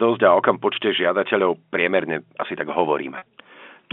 a o kam počte žiadateľov priemerne asi tak hovoríme? Tuto